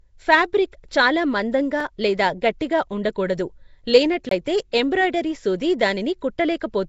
Fabric చాలా మందంగా లేదా గట్టిగా ఉండకూడదు, లేనట్లయితే ఎంబ్రాయిడరీ సూది దానిని కుట్టలేకపోతుంది.